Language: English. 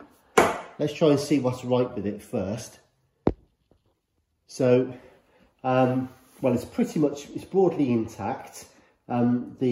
let's try and see what's right with it first. So, um, well, it's pretty much, it's broadly intact. Um,